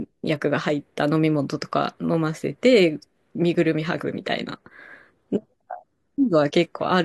薬が入った飲み物とか飲ませて、身ぐるみ剥ぐみたいなインドは結構あ